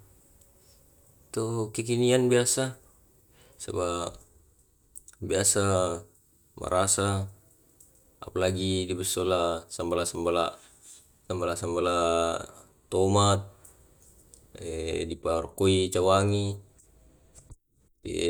to kekinian biasa saba biasa marasa apalagi di pasisola sambala-sambala sambala-sambala tomat di parokkoi cawangi ke